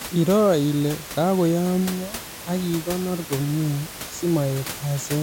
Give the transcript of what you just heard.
Iroo ile kayomyo akikonor komye asimaet asenet